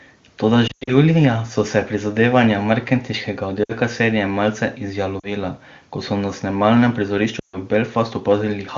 Toda že julija so se prizadevanja marketinškega oddelka serije malce izjalovila, ko so na snemalnem prizorišču v Belfastu opazili